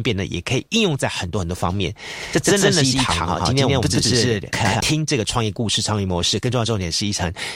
便呢，也可以应用在很多很多方面。这真的是一堂哈，今天我们不只是看听这个创业故事、创业模式，更重要重点是一场